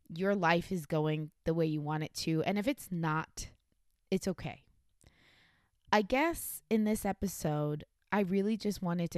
your life is going the way you want it to. And if it's not, it's okay. I guess in this episode, I really just wanted to